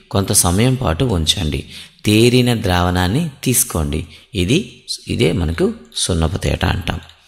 కొంత సమయం పాటు ఉంచండి తేరిన ద్రావణాన్ని తీసుకోండి ఇది ఇదే మనకు సున్నపు తేట అంటాం